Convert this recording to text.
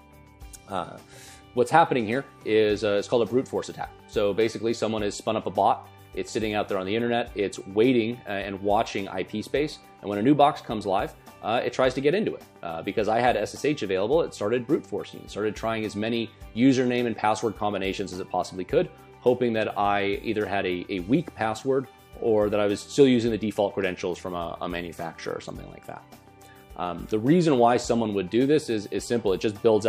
Uh, what's happening here is uh, it's called a brute force attack. So basically, someone has spun up a bot. It's sitting out there on the internet. It's waiting uh, and watching IP space. And when a new box comes live, uh, it tries to get into it. Uh, because I had SSH available, it started brute forcing. It started trying as many username and password combinations as it possibly could, hoping that I either had a, a weak password or that I was still using the default credentials from a, a manufacturer or something like that. Um, the reason why someone would do this is, is simple. It just builds